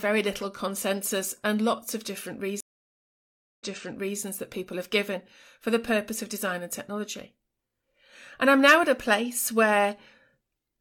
very little consensus and lots of different reasons that people have given for the purpose of design and technology. And I'm now at a place where